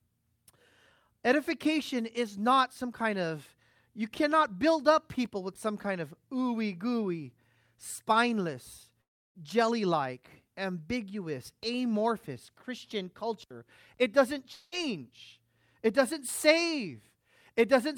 Edification is not some kind of, you cannot build up people with some kind of ooey gooey, spineless, jelly like ambiguous, amorphous Christian culture. It doesn't change, it doesn't save, it doesn't